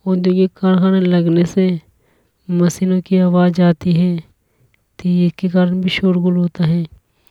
औद्योगिक कारखाना लगने से मशीनों की आवाज आती है। एके कारण भी शोरगुल होता है।